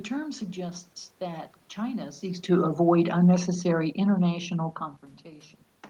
term suggests that China seeks to avoid unnecessary international confrontation.